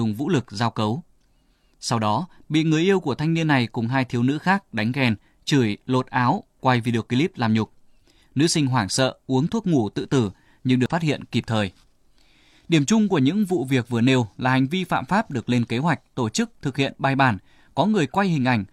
dùng vũ lực giao cấu. Sau đó, bị người yêu của thanh niên này cùng hai thiếu nữ khác đánh ghen, chửi, lột áo, quay video clip làm nhục. Nữ sinh hoảng sợ uống thuốc ngủ tự tử nhưng được phát hiện kịp thời. Điểm chung của những vụ việc vừa nêu là hành vi phạm pháp được lên kế hoạch, tổ chức, thực hiện bài bản có người quay hình ảnh,